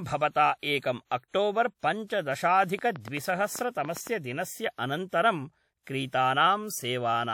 भवता एकम् अक्टोबर् पञ्चदशाधिकद्विसहस्रतमस्य दिनस्य अनन्तरं क्रीतानां सेवानां